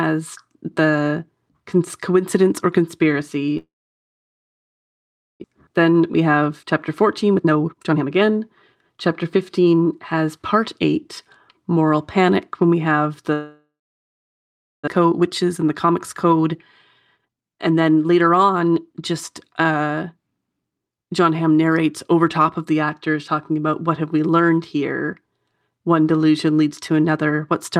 has the cons- coincidence or conspiracy, then we have chapter 14 with no Jon Hamm again. Chapter 15 has part 8, Moral Panic, when we have the code witches and the comics code. And then later on, just uh, Jon Hamm narrates over top of the actors talking about what have we learned here. One delusion leads to another. What